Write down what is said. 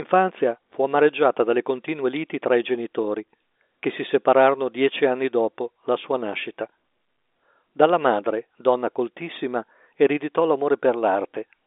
infanzia fu amareggiata dalle continue liti tra i genitori, che si separarono dieci anni dopo la sua nascita. Dalla madre, donna coltissima, ereditò l'amore per l'arte.